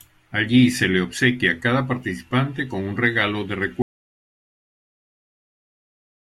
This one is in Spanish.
Allí se le obsequia a cada participante con un regalo de recuerdo.